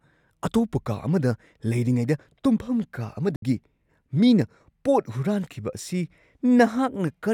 ꯑꯇꯣꯞꯄ ꯀꯥ ꯑꯃꯗ ꯂꯩꯔꯤꯉꯩꯗ ꯇꯨꯝꯐꯝ ꯀꯥ ꯑꯃꯗꯒꯤ ꯃꯤꯅ ꯄꯣꯠ ꯍꯨꯔꯥꯟꯈꯤꯕ ꯑꯁꯤ ꯅꯍꯥꯛꯅ